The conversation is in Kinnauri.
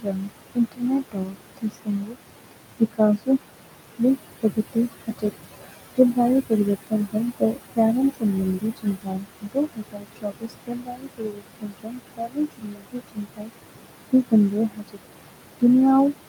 रंग internet of थिंग्सऊ विकासऊ ली प्रगति हाचो। जलवायु परिवर्तन रंग पर्यावरण संबंधी चिंताएं दो हजार चौबीसऊ जलवायु परिवर्तन रंग पर्यावरण संबंधी चिंताएं भी गंभीर हाचिद।